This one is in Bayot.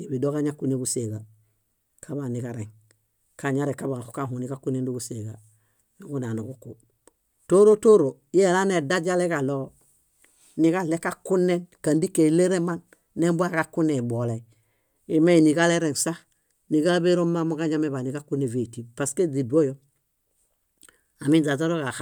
doġañakune ġúseġa, kaḃã niġareŋ. Kañarẽkaḃã, kaxukahũniġakunendo ġúseeġa, niġunaniġukub. Tóro tóro íi lanedajaleġaɭo niġalekakune kándike éleerema nembua kakune ibolay. Íi meiniġalerẽsa níġaabero mma ġañameḃãniġakune víetieb paske źiduoyom. Amiźaźoroġaxaas,